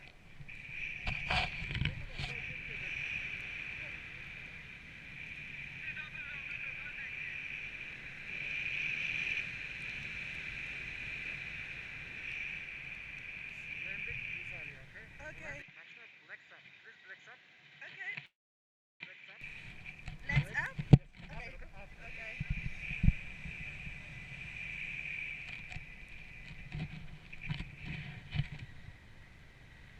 Okay. Next up, Next up. Please up. Okay. Legs up.